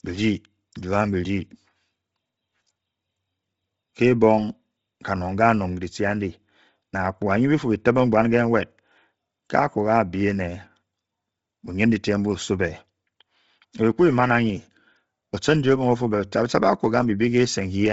be di be di ke na ka nor ka wu le ti dudi na aptorka inye ba fu bē tepung bian le mued often je otur ofu ge be aphagel be bē kese nko